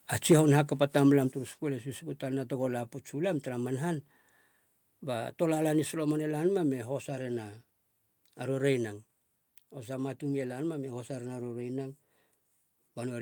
A tsihoun hakapa tamlam turu skul e susuku talana tego la pouts uu lam tara man han ba, tolala ni solomon e la nama me hosa rena a roroinang. O samatu e la nama me hosa rena a roroinang ba nori